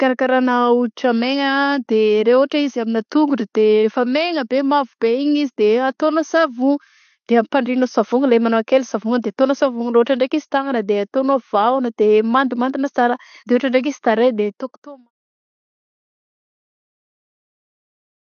Fikarakarana hoditra maigna de re ôhatra izy aminà tongotra de rehefa maigna be mavo be igny de ataonao savogno de ampandriagna savogno lemanao kely savogna de ataonao savogna de raha ôhatra ndraiky izy tagnana de ataonao vahoana de mandimandina tsara de ôhatra ndraiky izy tarehy de ataoko tômaty na kôkômbra de malama sara tarehy de main-